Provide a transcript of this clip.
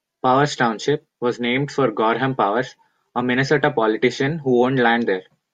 Powers Township was named for Gorham Powers, a Minnesota politician who owned land there.